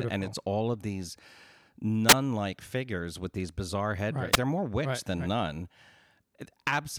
and, it's all of these nun like figures with these bizarre head. Right. They're more witch right, than right. nun